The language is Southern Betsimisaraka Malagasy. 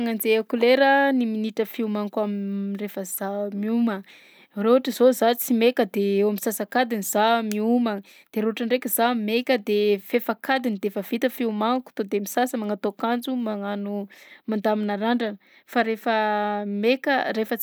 fagnenjehako lera ny minitra fiomanako am- rehefa za miomana. Raha ohatra zao za tsy maika de eo am'antsasak'adiny za miomana de raha ohatra ndraika zaho maika de fefak'adiny de efa vita fiomanako. To de misasa, magnatao akanjo, magnano mandamina randrana fa rehefa maika rehefa